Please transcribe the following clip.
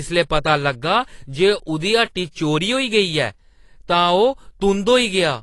जिसलै पता लग्गा जे उʼदी हट्टी चोरी होई गेई ऐ तां ओह् तुंद होई गेआ।